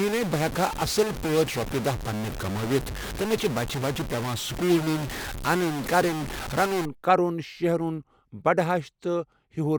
کِہیٖنے بہٕ ہٮ۪کہٕ ہا اَصٕل پٲٹھۍ رۄپیہِ دَہ پنٛنہِ کَمٲیِتھ تہٕ مےٚ چھِ بَچہِ وَچہِ پٮ۪وان سکوٗل نِن اَنٕنۍ کَرٕنۍ رَنُن کَرُن شٮ۪ہرُن بٕڈٕ ہَش تہٕ